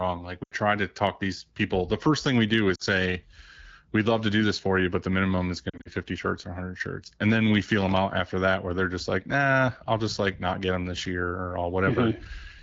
wrong. Like try to talk these people. The first thing we do is say, "We'd love to do this for you, but the minimum is going to be 50 shirts or 100 shirts." And then we feel them out after that, where they're just like, "Nah, I'll just like not get them this year or all whatever." Mm-hmm.